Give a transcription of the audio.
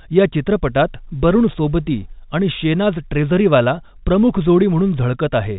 या चित्रपटात बरूण सोबती आणि शेनाझ ट्रेझरीवाला प्रमुख जोडी म्हणून झळकत आहे.